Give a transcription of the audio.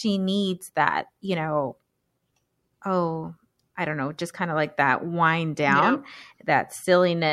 she needs that you know oh I don't know, just kind of like that wind down, that silliness,